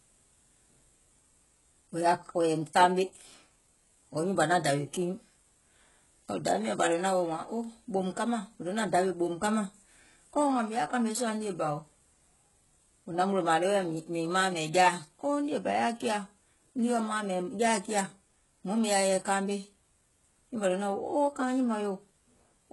wò yȧìm kaame, ɔ̀ɔ̀ nyùùŋ bȧ naŋ dàwè kiim, wo dȧwi miɔ̀ŋ bȧ donȧŋ woò wȧȧŋ o, ɓòòum kamȧŋ, wò donȧŋ dawè ɓòòùm kamȧŋ, oo wȧȧŋ mìŋ yaȧ kȧmè sùȧ nìe bȧò, wò naŋ mùnlò mȧȧŋ ɗeweɛ̀ mìŋ maȧŋ mɛ̀iŋ jaȧ kiȧ, oo nìe bà yaȧ kiȧ, nìeɔ̀ maȧŋ mɛiŋ jaȧ kiȧ wuŋ mìŋ yaȧ yɛi kaamè, oo kȧuŋ nyìmȧŋ ƴò, wo